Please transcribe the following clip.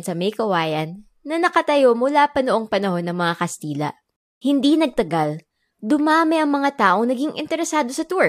sa May Kawayan na nakatayo mula pa noong panahon ng mga Kastila. Hindi nagtagal, dumami ang mga taong naging interesado sa tour